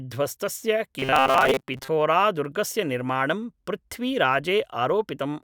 विध्वस्तस्य किलाराय् पिथोरादुर्गस्य निर्माणं पृथ्वीराजे आरोपितम्